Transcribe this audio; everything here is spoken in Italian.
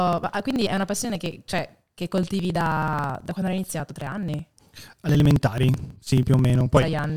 ma ah, quindi è una passione che, cioè, che coltivi da, da quando hai iniziato? Tre anni? Alle elementari, sì, più o meno. Poi, sei anni.